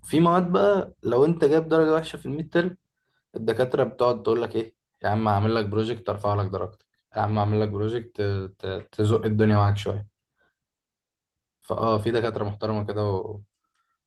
في مواد بقى لو انت جايب درجه وحشه في الميد ترم الدكاتره بتقعد تقول لك ايه يا عم هعمل لك بروجكت ارفع لك درجتك يا عم هعمل لك بروجكت تزق الدنيا معاك شويه فاه في دكاترة محترمة كده